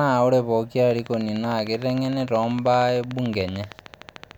naa ore pooki arikoni naa keiteng'enai too mbaa e bunge enye.